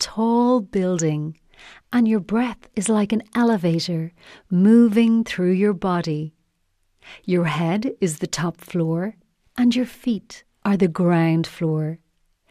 tall building and your breath is like an elevator moving through your body. Your head is the top floor and your feet are the ground floor.